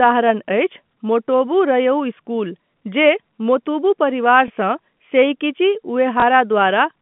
उदाहरण अछि Motobu ryu school जे मोतुबू परिवारसँ सेइकिची उएहारा द्वारा